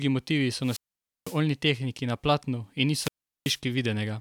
motivi so oljni tehniki na platnu in približki videnega.